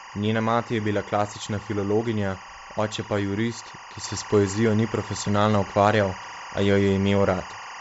Njena mati je bila klasična filologinja, oče pa jurist, ki se s poezijo ni profesionalno ukvarjal, a jo je imel rad.